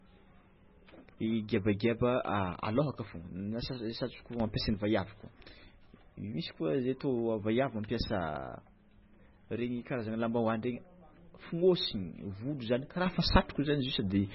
gebageba alohaka fôgna na satroko ampisan'ny vaiavy koa, misy koa zay tô vaiavy mampiasa regny karazagna lambahoany regny fôgnosiny volo zany kara fa satroko zany zio no